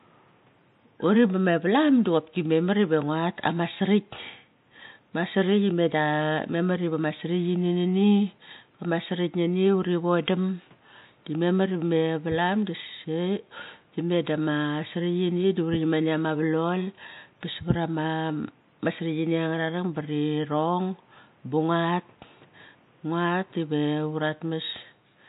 Qari ba me valam diqopki memar iva nguat ama srakt. Ma sarakt imeda memar iva ma sarakt ini nini, ma sarakt nani, uri vodam di memar iva mavalam. Dime dama sarakt ini da uri nam nani ama valol ba sava ma sarakt ini angar rarang ba ri ang ba nguar, nguat ive urat mas